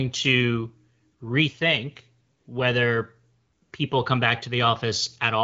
to rethink whether people come back to the office at